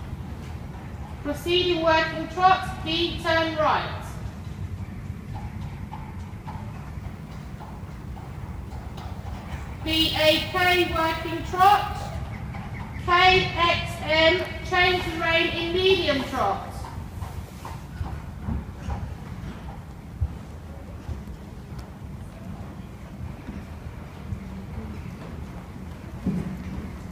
Proceeding working trot, Feet turn right. BAK working trot, KXM change the rein in medium trot.